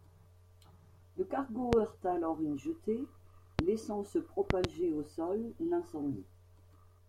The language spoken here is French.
Le cargo heurta alors une jetée, laissant se propager au sol l'incendie.